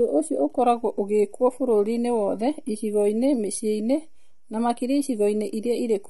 ũcio ũkoragwo ũgekwo bũrũri-inĩ wothe, icigo-inĩ, mĩciĩ-inĩ, na makĩria icigo-inĩ iria irĩ